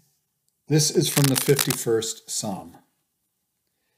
This is from the 51st Psalm.